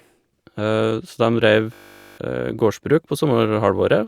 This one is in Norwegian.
Så dem dreiv gårdsbruk på sommerhalvåret.